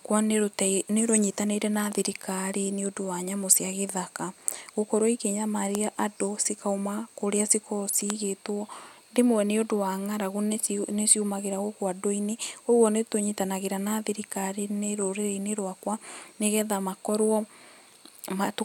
rwakwa nĩ rũtei nĩ rũnyitanĩire na thirikari nĩ ũndũ wa nyamũ cia gĩthaka, gũkorwo ikĩnyamaria andũ cikauma kũrĩa cikogwo ciigĩtwo. Rĩmwe nĩ ũndũ wa ng'aragu nĩ ciu nĩ ciumagĩra gũkũ andũ-inĩ ũguo nĩ tũnyitanagĩra na thirikari nĩ rũrĩrĩ-inĩ rwakwa nĩ getha makorwo ma